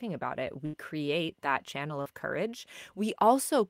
about it, we create that channel of courage. We also also